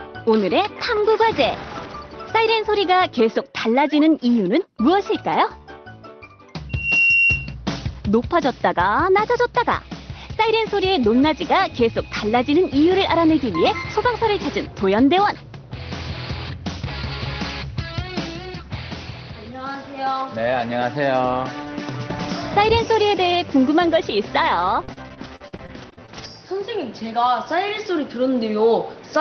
오늘의 탐구 과제. 사이렌 소리가 계속 달라지는 이유는 무엇일까요? 높아졌다가 낮아졌다가 사이렌 소리의 높낮이가 계속 달라지는 이유를 알아내기 위해 소방서를 찾은 도연대원. 안녕하세요. 네, 안녕하세요. 사이렌 소리에 대해 궁금한 것이 있어요. 선생님 제가 사이렌 소리 들었는데요